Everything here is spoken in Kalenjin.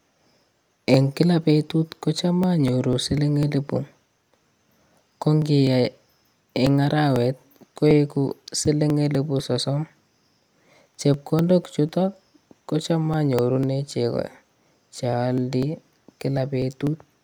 Eng kila betut ko cham anyoru siling eliput, ko ngiyai eng arawet koeku siling elepu sosom, chepkondok chutok kocham anyorune chego che aldei kila betut.